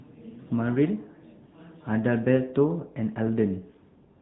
Myrl Adalberto and Alden